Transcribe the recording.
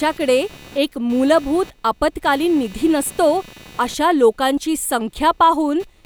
ज्यांच्याकडे एक मूलभूत आपत्कालीन निधी नसतो, अशा लोकांची संख्या पाहून